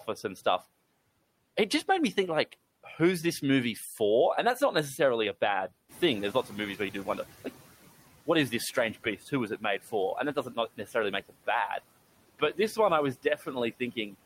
office and stuff. It just made me think like, who's this movie for? And that's not necessarily a bad thing. There's lots of movies where you do wonder, like, what is this strange beast? Who was it made for? And that doesn't necessarily make them bad. But this one, I was definitely thinking